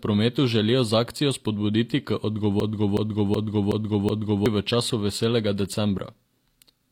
prometu želijo z akcijo spodbuditi k odgovornemu v času veselega decembra.